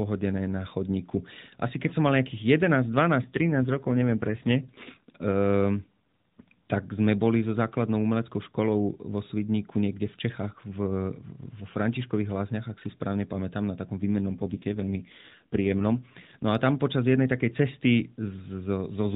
pohodené na chodníku. Asi keď som mal nejakých 11, 12, 13 rokov, neviem presne, tak sme boli so základnou umeleckou školou vo Svidníku niekde v Čechách, v, vo Františkových lázniach, ak si správne pamätám, na takom výmennom pobyte, veľmi príjemnom. No a tam počas jednej takej cesty zo, zo